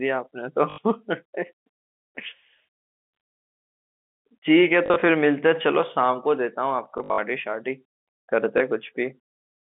दिया आपने तो ठीक है तो फिर मिलते हैं। चलो शाम को देता हूँ आपको पार्टी शार्टी करते हैं कुछ भी